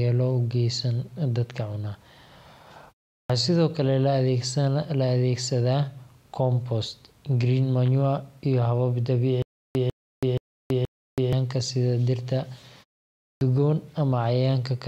waxyeello u geysan dadka cuna. Waxaa sidoo kale la adeegsadaa compost, green manure, iyo habab dabiici cayayaanka sida dhirta udgoon ama cayayaanka